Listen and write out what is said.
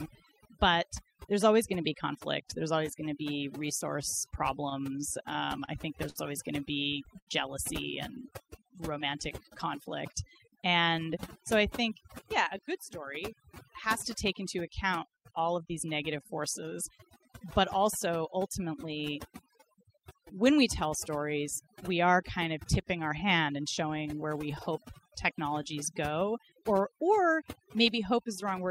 But there's always going to be conflict. There's always going to be resource problems. Um, I think there's always going to be jealousy and romantic conflict. And so I think, yeah, a good story has to take into account all of these negative forces, but also ultimately, when we tell stories, we are kind of tipping our hand and showing where we hope technologies go, or or maybe hope is the wrong word,